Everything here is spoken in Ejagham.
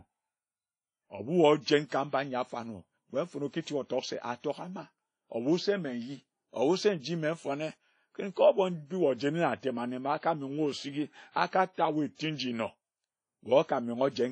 Ohbu we ojen ka mba ahyi afor-anor, fenne oki chibe otok se, atogham-ma, ohbu se mme ehe, ohbu se mme lyhe, mme, kǝn ka we ojen-ne ka ahbor atem-ane ma aka menghe o siri, aka menghe ota wa eti nji nor, we oka menghe ojen